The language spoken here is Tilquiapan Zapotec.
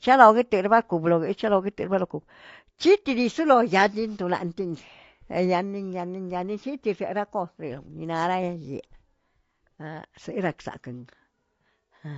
chachalaogueterba koglobachereba baloko chitidisilo yaadindonaꞌlting enñamen-ñamen-ñamensitirira'kofme naꞌaraanyeꞌ serakzaꞌkni.